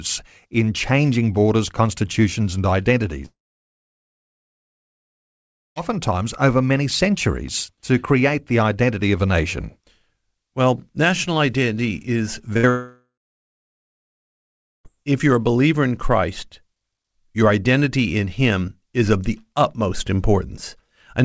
in changing borders, constitutions, and identities. oftentimes over many centuries to create the identity of a nation. Well, national identity is very if you're a believer in Christ, your identity in Him is of the utmost importance. I